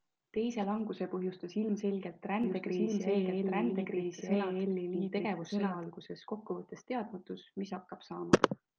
Teise languse põhjustas ilmselgelt rändekriis ja ELi liidrite sõnad ning tegevus selle alguses - kokkuvõttes teadmatus, mis hakkab saama.